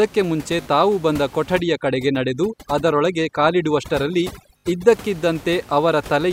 ಅದಕ್ಕೆ ಮುಂಚೆ ತಾವು ಬಂದ ಕೊಠಡಿಯ ಕಡೆಗೆ ನಡೆದು ಅದರೊಳಗೆ ಕಾಲಿಡುವಷ್ಟರಲ್ಲಿ ಇದ್ದಕ್ಕಿದ್ದಂತೆ ಅವರ ತಲೆಯ